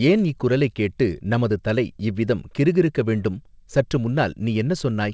ஏன் இக் குரலைக் கேட்டு நமது தலை இவ்விதம் கிறுகிறுக்க வேண்டும் சற்று முன்னால் நீ என்ன சொன்னாய்.